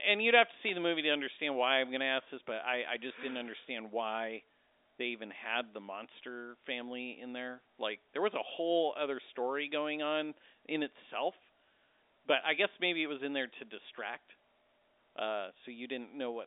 and you'd have to see the movie to understand why I'm going to ask this, but I I just didn't understand why they even had the monster family in there. Like there was a whole other story going on in itself, but I guess maybe it was in there to distract. Uh, so you didn't know what